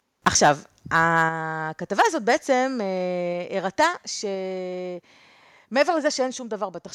עכשיו, הכתבה הזאת בעצם אה, הראתה ש... מעבר לזה שאין שום דבר בתכשיר,